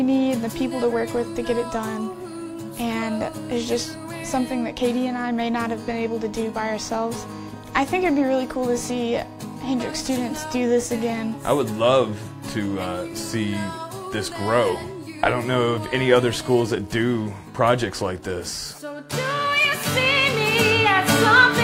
need, the people to work with to get it done, and it's just something that Katie and I may not have been able to do by ourselves. I think it'd be really cool to see Hendrix students do this again. I would love to uh, see this grow. I don't know of any other schools that do projects like this. So